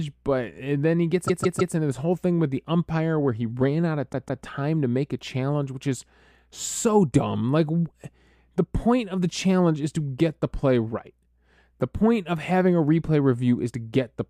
but eh, then he gets into this whole thing with the umpire where he ran out of time to make a challenge, which is so dumb. Like, the point of the challenge is to get the play right. The point of having a replay review is to get the